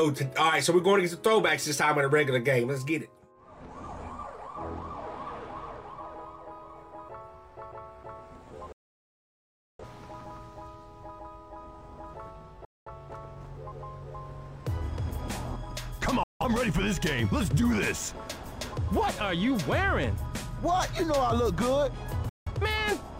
all right, so we're going to get some throwbacks this time in a regular game. Let's get it. Come I'm ready for this game. Let's do this. What are you wearing? What? You know I look good. Man,